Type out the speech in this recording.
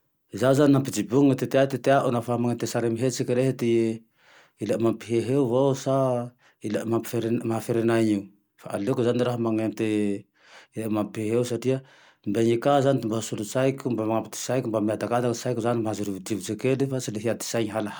Zaho zane nampijobony ty tea ty teao naho fa manenty sary mihetseke rehe ilay mampihehe eo vao sa ilay mampi-mahaferenay io, fa aleoko zane raho manenty mampihehe eo satria mba io ka zane ty mahasolosaiko mba magnampe ty saiko, mba miadakadany saiko zane mahazo rivodrivotsy kely fa tsy le hiady sainy